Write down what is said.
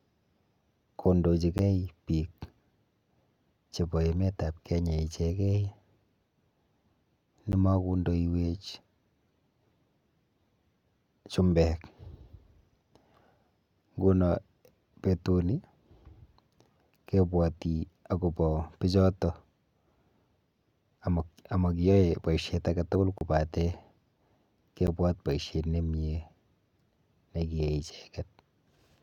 kondochigei biik chepo emetap Kenya ichegei nemakondoiwech chumbek. Nguno petuni kibwoti akopo bichoto amakiyoe boishet aketugul kobate kibwat boishet nemie nekiyai icheket.